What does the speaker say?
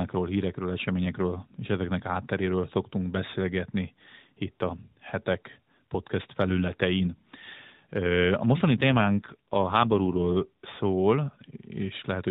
témákról, hírekről, eseményekről és ezeknek a hátteréről szoktunk beszélgetni itt a hetek podcast felületein. A mostani témánk a háborúról szól, és lehet, hogy